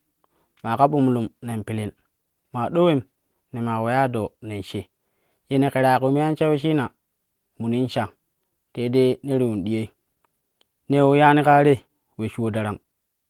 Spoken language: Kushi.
maa ka ɓumlum nen pilin maa doulem ne maa illeya doo nen she, ye ne kerai ku me an sha uleshina te yedde ne ti yuun diyai nen yiu yani kaa te ule shuwa darang,